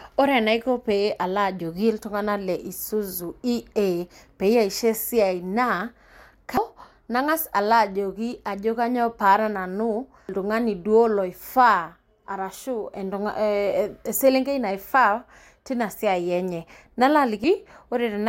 Ore enaiko pee elajoki iltung'ana le Isuzu E. A pee aisho esiai naa kanga's alo ajokiajo kainyoo pee ara nanu oltung'ani duo loifaa ashu eselenkei naifaa tinasiai enye nalo ajokiore